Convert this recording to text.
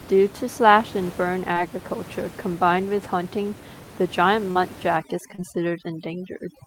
Due to slash-and-burn agriculture, combined with hunting, the giant muntjac is considered endangered.